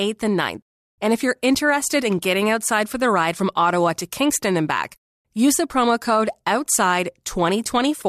8th and 9th. And if you're interested in getting outside for the ride from Ottawa to Kingston and back, use the promo code OUTSIDE2024